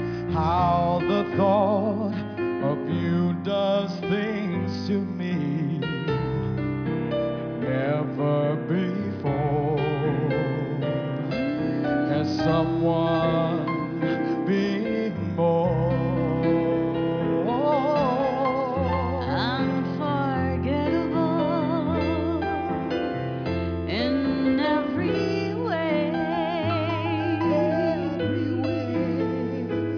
how the thought of you does things to me never before has someone been more.